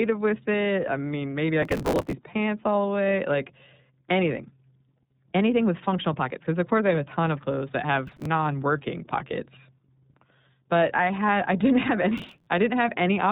with it. I mean, maybe I can roll up these pants all the way, like anything. Anything with functional pockets because of course I have a ton of clothes that have non-working pockets. But I had I didn't have any I didn't have any